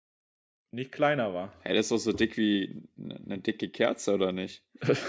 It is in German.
nicht kleiner war. Hey, das ist doch so dick wie eine dicke Kerze, oder nicht?